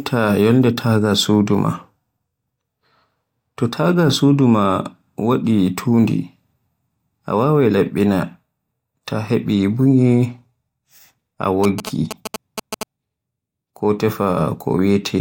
yolnde taaga suudu maa. To ni taaga suudu maa waɗi tundi, a waawai laɓɓinta ta heɓi bunye a woggi ko tefa ko wiyeete